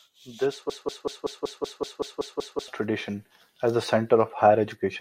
This tradition as a center of higher education.